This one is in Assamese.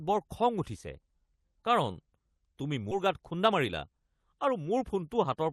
বৰ খং উঠিছে কাৰণ তুমি মোৰ মোৰ গাত খুণ্ডা মাৰিলা আৰু মোৰ ফোনটো হাতৰ